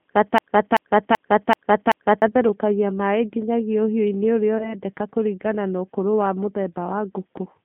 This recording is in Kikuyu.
Gatherũkagia maaĩ nginyagia ũhiũhu-inĩ ũrĩa ũrendeka kũringana na ũkũrũ na mũthemba wa ngũkũ.